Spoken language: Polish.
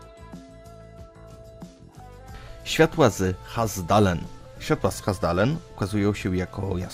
Światła z Hasdalen. Światła z Hasdalen ukazują się jako